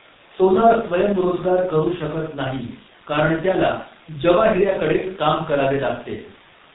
सोनार स्वयंरोजगार करू शकत नाही कारण त्याला जवाहीऱ्याकडेच काम करावे लागते.